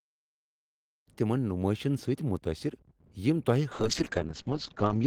چھس پٔزی پٲٹھۍ تمن نمٲیشن سۭتۍ متٲثر یم تۄہہ حٲصل کرنس منٛز کامیاب